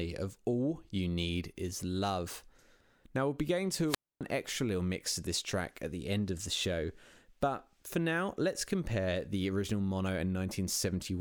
of all you need is love. Now we'll be going to extra little mix of this track at the end of the show, but for now, let's compare the original mono and 1971